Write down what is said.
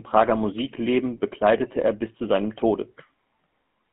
Prager Musikleben bekleidete er bis zu seinem Tode.